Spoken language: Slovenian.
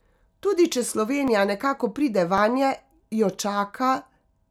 Tudi če Slovenija nekako pride vanje, jo čaka ...